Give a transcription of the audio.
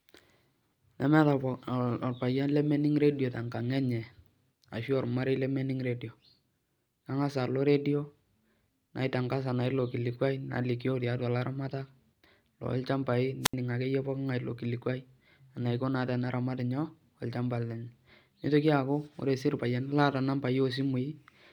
nemeeta prpayian lemening' redio tenkang' enye ashu ormarei lemening' redio kang'as alo redio naitangasa naa ilo kilikuai nalikioo tiatua ilaramatak tolchambai nening' akeyie pooki ng'ae ilo kilikuai enaiko naa teneramat inyoo ilchambai lenye nitoki aaku ore sii irpayiani laata nambai oosimuui